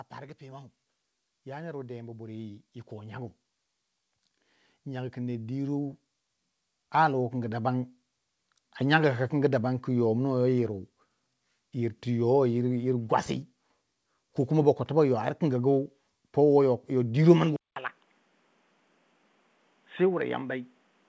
afargu fimawu ya nere wudenbu buri yi yiri ko nyangu, nyang ku ner diro ali wu kang dabam a nyang ku kangu daban ku yomanoyo yiriu, yirti yowai yir gwasii ko kuma ba ko yo ar kingu powo yo diro miringi wahala se wura yambai sei